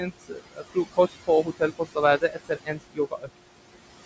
frokost på hotell Costa Verde etter endt yogaøkt.